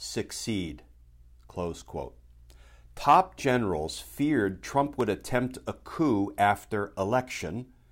succeed, close quote. Top generals feared Trump would attempt a coup after election,